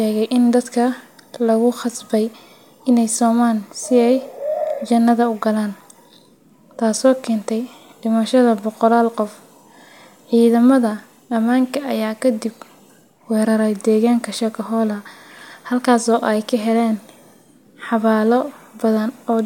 sheege in lagu qasbo inaay somaan si aay ugalaan janada taas oo keente dimashada boqolaal qof, cidamada deeganka ayaa kadib weerare deeganka,